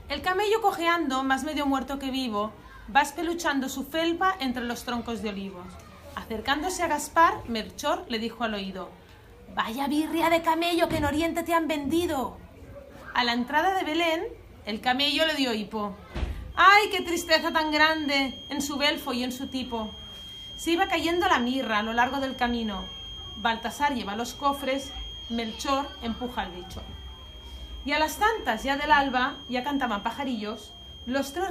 El camello cojeando, más medio muerto que vivo, Vas peluchando su felpa entre los troncos de olivos. Acercándose a Gaspar, Melchor le dijo al oído, Vaya birria de camello que en Oriente te han vendido. A la entrada de Belén, el camello le dio hipo. ¡Ay, qué tristeza tan grande! En su belfo y en su tipo. Se iba cayendo la mirra a lo largo del camino. Baltasar lleva los cofres, Melchor empuja al bicho. Y a las tantas ya del alba ya cantaban pajarillos los tres